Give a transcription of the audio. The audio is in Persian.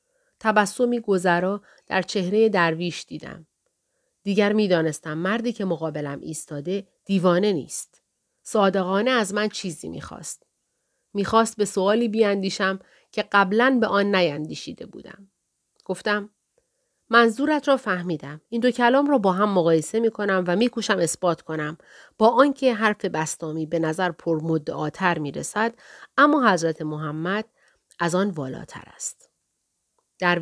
تبسمی گذرا در چهره درویش دیدم. دیگر میدانستم مردی که مقابلم ایستاده دیوانه نیست. صادقانه از من چیزی میخواست. میخواست به سوالی بیاندیشم که قبلا به آن نیندیشیده بودم. گفتم منظورت را فهمیدم. این دو کلام را با هم مقایسه می کنم و می کوشم اثبات کنم. با آنکه حرف بستامی به نظر پرمدعاتر می رسد، اما حضرت محمد از آن والاتر است.